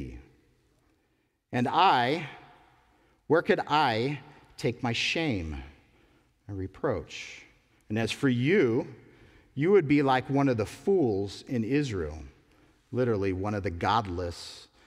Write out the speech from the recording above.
And I, where could I take my shame and reproach? And as for you, you would be like one of the fools in Israel, literally, one of the godless